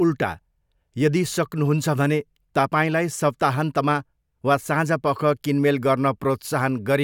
उल्टा, यदि सक्नुहुन्छ भने, तपाईँलाई सप्ताहन्तमा वा साँझपख किनमेल गर्न प्रोत्साहन